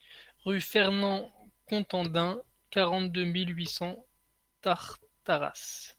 Rue Fernand Contandin, quarante-deux mille huit cents Tartaras